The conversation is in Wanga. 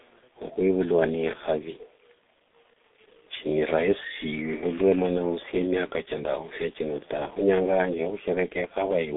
okhwivulua n ikhave shiniraisi wivulwe mana wosie miaka kindakhosia kino taw kho, inyanga yange yokhusherekea nava